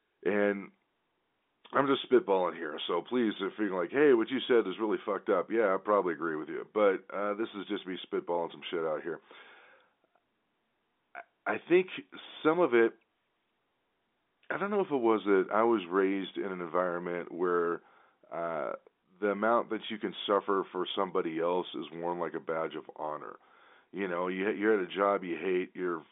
and I'm just spitballing here. So please, if you're like, hey, what you said is really fucked up, yeah, I probably agree with you. But uh, this is just me spitballing some shit out here. I think some of it, I don't know if it was that I was raised in an environment where uh, the amount that you can suffer for somebody else is worn like a badge of honor. You know, you, you're at a job you hate, you're